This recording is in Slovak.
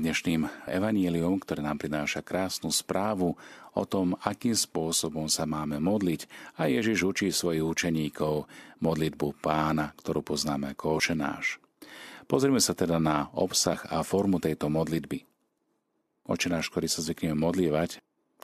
dnešným evaníliom, ktoré nám prináša krásnu správu o tom, akým spôsobom sa máme modliť a Ježiš učí svojich učeníkov modlitbu pána, ktorú poznáme ako očenáš. Pozrime Pozrieme sa teda na obsah a formu tejto modlitby. Očenáš, ktorý sa zvykneme modlievať,